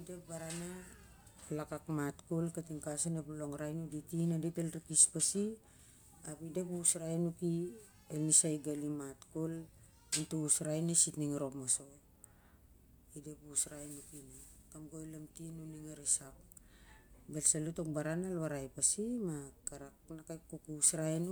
da ep baran na el akak mat kol kating kawas onep lolongrai a liuu diti na di el nikis pasi, ap i da ep usrai nun e sitnig rop maso ida ep usrai a nuki na. Ep kamgoi lamtin u ning a a risak, bel salo tok baran arak al usrai pasi ma ka rak nak kok usrai a